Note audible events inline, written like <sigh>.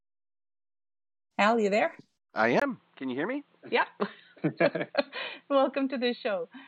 Hal, you there? I am. Can you hear me? Yeah. <laughs> <laughs> Welcome to the show.